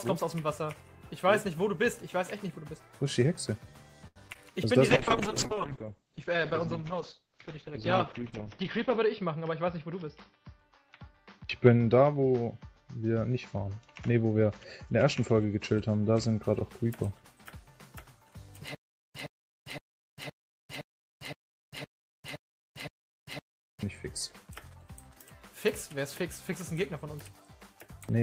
rauskommst ja. aus dem Wasser. Ich weiß ja. nicht, wo du bist. Ich weiß echt nicht, wo du bist. Wo ist die Hexe? Ich also bin direkt bei unserem Spawn. Ich, äh, bei unserem ein, Haus. Bin ich direkt. Ja, Creeper. die Creeper würde ich machen, aber ich weiß nicht, wo du bist. Ich bin da, wo wir nicht fahren. Nee, wo wir in der ersten Folge gechillt haben. Da sind gerade auch Creeper. ich fix. Fix? Wer ist fix? Fix ist ein Gegner von uns. Nee,